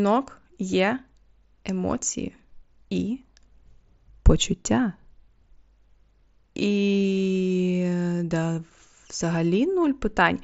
жінок є емоції і почуття? І да, взагалі нуль питань.